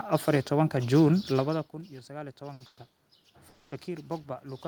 Afaar iyo tobanka juunyo laba kuun iyo sagaal iyo tobanka: Fekir, Pogba,